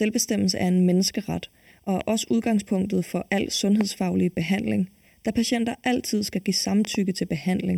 Selvbestemmelse er en menneskeret, og også udgangspunktet for al sundhedsfaglig behandling, da patienter altid skal give samtykke til behandling.